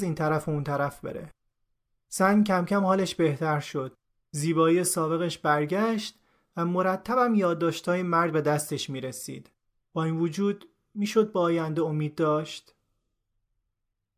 این طرف و اون طرف بره. زن کم کم حالش بهتر شد. زیبایی سابقش برگشت و مرتبم یادداشتهای مرد به دستش میرسید. با این وجود میشد با آینده امید داشت.